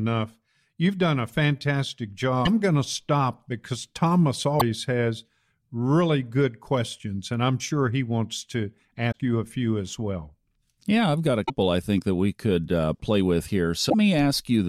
enough. You've done a fantastic job. I'm going to stop because Thomas always has really good questions, and I'm sure he wants to ask you a few as well. Yeah, I've got a couple I think that we could uh, play with here. So me ask you